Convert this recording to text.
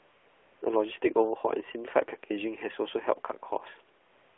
A logistics overhaul and simplified packaging have also helped cut costs